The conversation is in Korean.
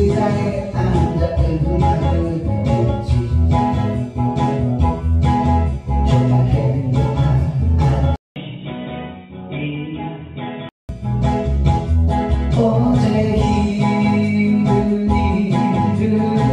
saya tanda terima